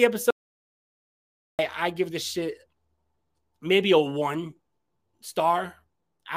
episode lie. I give this shit maybe a one star